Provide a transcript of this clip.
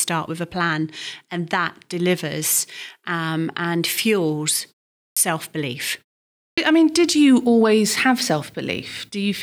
start with a plan, and that delivers um, and fuels self belief. I mean, did you always have self belief? Do you